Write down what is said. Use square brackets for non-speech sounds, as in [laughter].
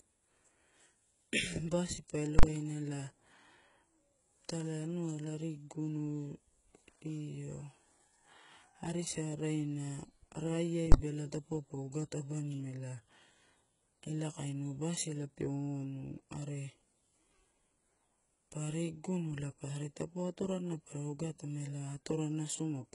[noise] basi pa elowaina ela. Titatai anua ela arigugunu io, rari saraina raia taupe ogata abanima ela, ela kainiuwa basi ela pe onu are arigugunu re taupe wa pa ogatama atorana solma pa